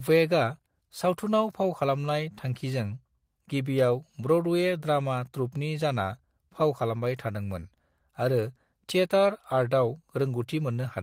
वेगा, सावथुनआव फाव खालामनाय थांखिजों, गिबिआव ब्र'डवे ड्रामा ट्रूपनि जाना फाव खालामबाय थादोंमोन आरो थियेटर आर्टआव रोंगौथि मोननो